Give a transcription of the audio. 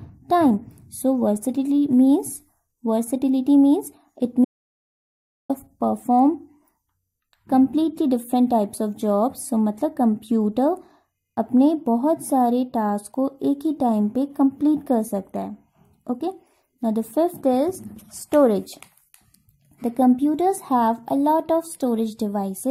time. So versatility means versatility means it of perform completely different types of jobs. So मतलब computer अपने बहुत सारे task को एक ही time पे complete कर सकता है Okay. Now the fifth is storage. The computers have a lot of storage devices.